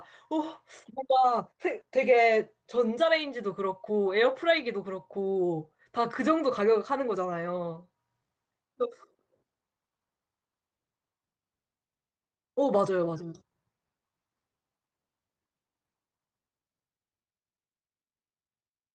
오, 뭔가 세- 되게 전자레인지도 그렇고, 에어프라이기도 그렇고, 다 그 정도 가격 하는 거잖아요. 오, 맞아요, 맞아요.